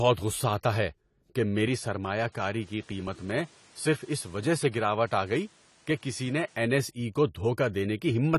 بہت غصہ آتا ہے کہ میری سرمایہ کاری کی قیمت میں صرف اس وجہ سے گراوٹ آ گئی کہ کسی نے این ایس ای کو دھوکہ دینے کی ہمت